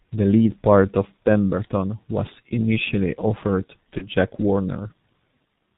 The lead part of Pemberton was initially offered to Jack Warner.